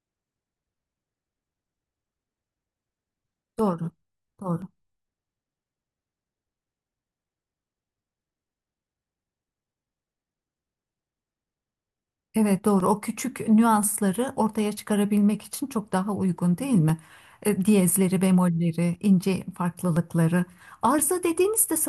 Doğru. Doğru. Evet doğru. O küçük nüansları ortaya çıkarabilmek için çok daha uygun değil mi? E, diyezleri, bemolleri, ince farklılıkları. Arıza dediğinizde